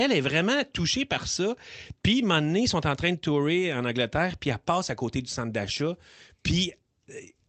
est vraiment touchée par ça. Puis, un donné, ils sont en train de tourer en Angleterre, puis elle passe à côté du centre d'achat. Puis, euh,